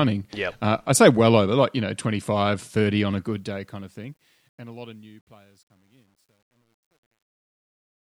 running. Yep. Uh, I say well over, like, you know, 25, 30 on a good day kind of thing, and a lot of new players coming in. So, and there was a certain amount of momentum